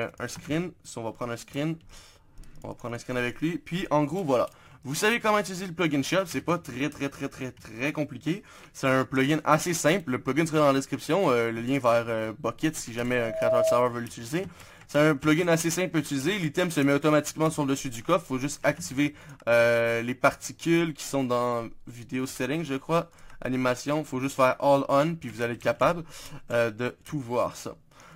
un screen. Si on va prendre un screen, on va prendre un scan avec lui. Puis, en gros, voilà. Vous savez comment utiliser le plugin shop, c'est pas très très très très très compliqué. C'est un plugin assez simple, le plugin sera dans la description, euh, le lien vers euh, Bucket si jamais un créateur de serveur veut l'utiliser. C'est un plugin assez simple à utiliser, l'item se met automatiquement sur le dessus du coffre, il faut juste activer euh, les particules qui sont dans vidéo settings je crois, animation, il faut juste faire all on puis vous allez être capable de tout voir ça.